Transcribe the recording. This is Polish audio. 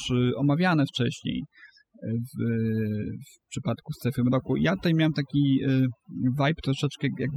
y, omawiane wcześniej w, w przypadku Strefy Mroku. Ja tutaj miałem taki vibe troszeczkę, jakby